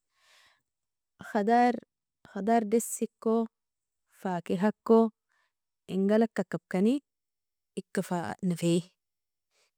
خدار خدار desiko fakihako ingalagka kabkani, ika fa nefi